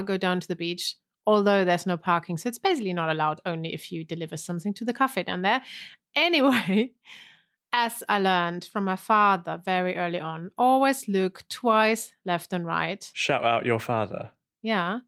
go down to the beach, although there's no parking. So it's basically not allowed only if you deliver something to the cafe down there. Anyway, as I learned from my father very early on, always look twice left and right. Shout out your father. Yeah.